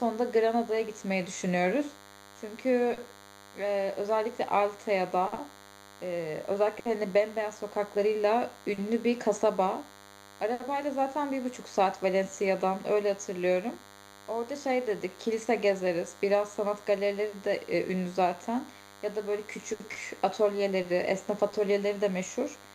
sonunda Granada'ya gitmeyi düşünüyoruz. Çünkü ee, özellikle Altaya da e, özellikle hani bembeyaz sokaklarıyla ünlü bir kasaba. Arabayla zaten bir buçuk saat Valencia'dan öyle hatırlıyorum. Orada şey dedik kilise gezeriz. Biraz sanat galerileri de e, ünlü zaten. Ya da böyle küçük atölyeleri, esnaf atölyeleri de meşhur.